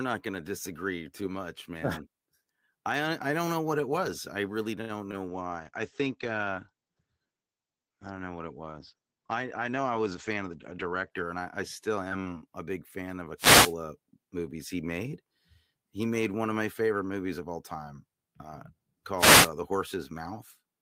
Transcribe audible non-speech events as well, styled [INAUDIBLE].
not going to disagree too much, [LAUGHS] man. I I don't know what it was. I really don't know why. I think uh, I don't know what it was. I I know I was a fan of the uh, director, and I, I still am a big fan of a couple of movies he made. He made one of my favorite movies of all time, uh, called uh, The Horse's Mouth.